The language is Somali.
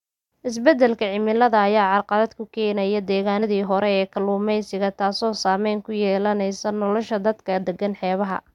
Isbeddelka cimilada ayaa carqalad ku keenaya deegaannadii hore ee kalluumeysiga, taas oo saameyn ku yeelatay nolosha dadka deggan xeebaha.